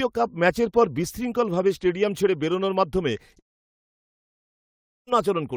cup ম্যাচের পর বিশৃঙ্খল ভাবে স্টেডিয়াম ছেড়ে বেরনোর মাধ্যমে আচরণ